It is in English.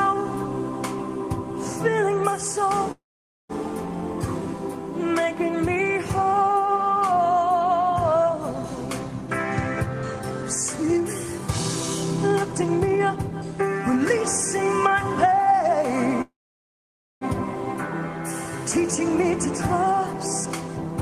power filling my soul, making me whole. Spirit lifting me up, releasing my pain, teaching me to trust,